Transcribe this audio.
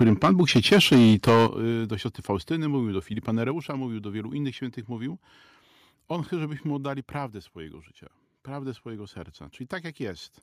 którym Pan Bóg się cieszy i to y, do siostry Faustyny mówił, do Filipa Nereusza mówił, do wielu innych świętych mówił, On chce, żebyśmy oddali prawdę swojego życia prawdę swojego serca, czyli tak jak jest. Y,